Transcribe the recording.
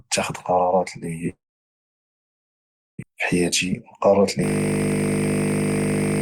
وتاخد قرارات اللي هي في حياتي والقرارات اللي